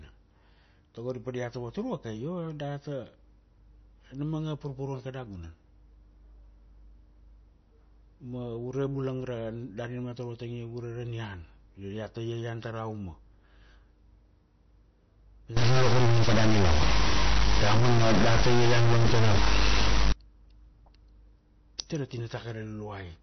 Tago ari pa diata vatur vake, io data, na manga purpuruan kada gunan. Ma ure bulang ra, dari na iau tar vatang ia ure ra nian. Io iat iaian tara uma. Na lolkon bulang kada nilaun. Damana data iaian bulang tara, tara tinata kai ra luluai.